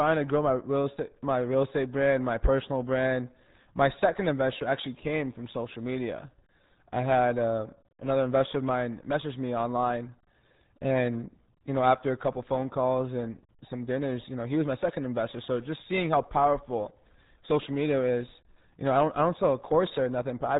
trying to grow my real estate my real estate brand, my personal brand. My second investor actually came from social media. I had uh, another investor of mine message me online, and you know after a couple phone calls and some dinners, you know he was my second investor. So just seeing how powerful social media is, you know I don't I don't sell a course or nothing, but I